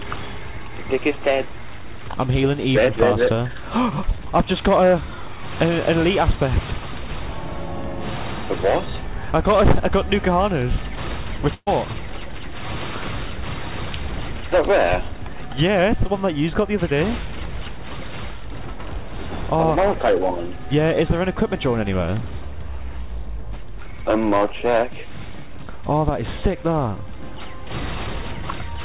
Stick is dead. I'm healing even dead, faster. Dead, I've just got a, a, an elite aspect. A what? I got a, I got N'kuhana's. Retort. That rare? Yeah, it's the one that you got the other day. Oh, Malachite one. Yeah, is there an equipment drawing anywhere? Um, I'll check. Oh, that is sick, that.